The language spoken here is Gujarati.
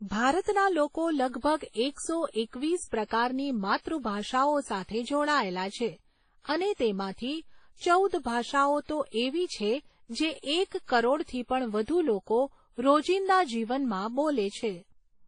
ભારતના લોકો લગભગ એકસો એકવીસ પ્રકારની માતૃભાષાઓ સાથે જોડાયેલા છે અને તેમાંથી ચૌદ ભાષાઓ તો એવી છે જે એક કરોડથી પણ વધુ લોકો રોજિંદા જીવનમાં બોલે છે.